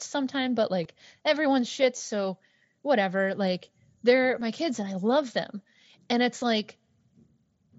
sometime, but like everyone's shits, so whatever. Like they're my kids and I love them. And it's like